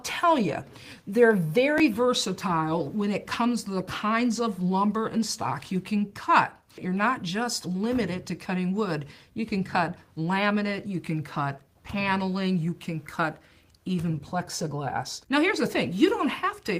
tell you, they're very versatile when it comes to the kinds of lumber and stock you can cut. You're not just limited to cutting wood. You can cut laminate, you can cut paneling, you can cut even plexiglass. Now here's the thing, you don't have to